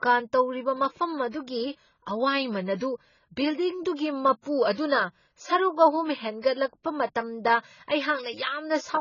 ꯗꯨꯀꯥꯟ ꯇꯧꯔꯤꯕ ꯃꯐꯝ ꯑꯗꯨꯒꯤ ꯑꯋꯥꯏꯃꯟ ꯑꯗꯨ ꯕꯤꯜꯗꯤꯡꯗꯨꯒꯤ ꯃꯄꯨ ꯑꯗꯨꯅ ꯁꯔꯨꯛ ꯑꯍꯨꯝ ꯍꯦꯟꯒꯠꯍꯟꯂꯛꯄ ꯃꯇꯝꯗ ꯑꯩꯍꯥꯛꯅ ꯌꯥꯝꯅ